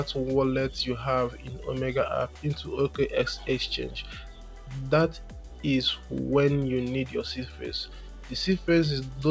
that wallet you have in Omega app into OKX exchange, that is when you need your seed phrase. The seed phrase is